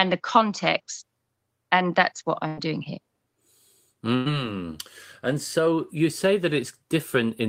and the context. And that's what I'm doing here. Mm. And so you say that it's different in